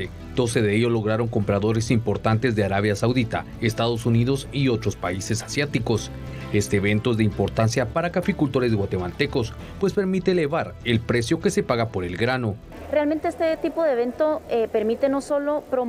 12 de ellos lograron compradores importantes de Arabia Saudita, Estados Unidos y otros países asiáticos. Este evento es de importancia para caficultores guatemaltecos, pues permite elevar el precio que se paga por el grano. Realmente este tipo de evento eh, permite no solo